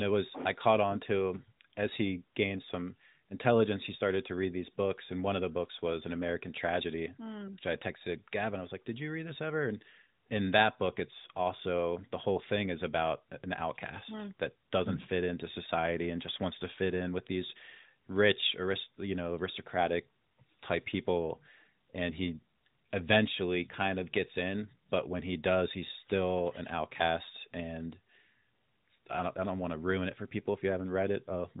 it was I caught on to him as he gained some intelligence. He started to read these books, and one of the books was an American tragedy, mm. which I texted Gavin. I was like, "Did you read this ever?" And in that book, it's also the whole thing is about an outcast mm. that doesn't fit into society and just wants to fit in with these rich, arist- you know, aristocratic type people and he eventually kind of gets in but when he does he's still an outcast and i don't, I don't want to ruin it for people if you haven't read it a